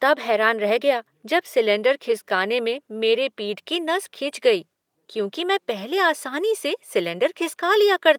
तब हैरान रह गया जब सिलेंडर खिसकाने में मेरे पीठ की नस खिंच गई, क्योंकि मैं पहले आसानी से सिलेंडर खिसका लिया करता